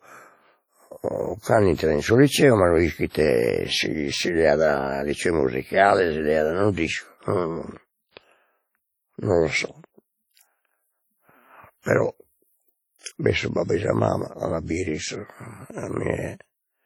ocannu intrat in su liceo ma non isco ite si leat liceo musicale si leat non nd'isco non lo so però b'est su babbu e i sa mama, l'an a bier issos a mie